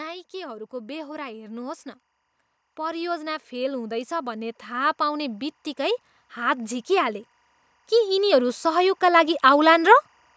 नाइकेहरूको बेहोरा हेर्नुहोस् न। परियोजना फेल हुँदैछ भन्ने थाहा पाउने बित्तिकै हात झिकिहाले। के यिनीहरू सहयोगका लागि आउलान् र?